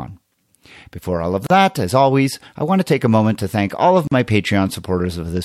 on. Before all of that, as always, I want to take a moment to thank all of my Patreon supporters of this